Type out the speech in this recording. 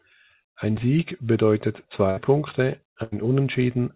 Ein Sieg bedeutete zwei Punkte, ein Unentschieden